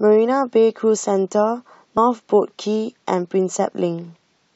Marina Bay Cruise Centre North Boat Quay and Prinsep Link